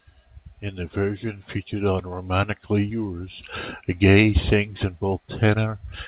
In the version featured on "Romantically Yours", Gaye sings in both tenor